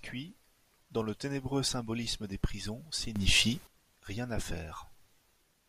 biscuit, dans le ténébreux symbolisme des prisons, signifie: rien à faire.